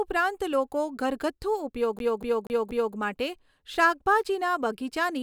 ઉપરાંત લોકો ઘરગથ્થુ ઉપયોગ માટે શાકભાજીના બગીચાની